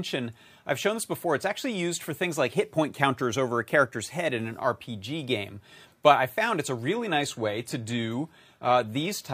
I've shown this before, it's actually used for things like hit point counters over a character's head in an RPG game. But I found it's a really nice way to do uh, these